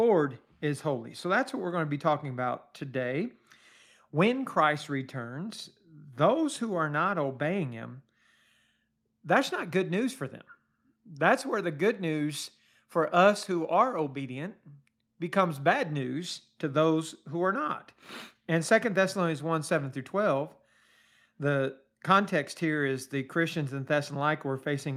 Lord is holy. So that's what we're going to be talking about today. When Christ returns, those who are not obeying him, that's not good news for them. That's where the good news for us who are obedient becomes bad news to those who are not. And Second Thessalonians 1 7 through 12, the context here is the Christians in Thessalonica were facing